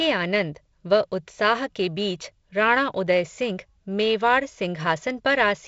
के आनंद, व उत्साह के बीच, राणा उदयसिंह, मेवाड़ सिंघासन पर